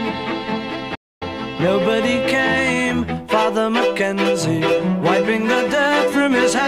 Nobody